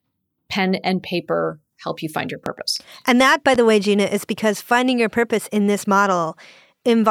pen and paper help you find your purpose. And that, by the way, Gina, is because finding your purpose in this model